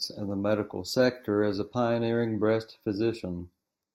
in the medical sector as a pioneering breast physician.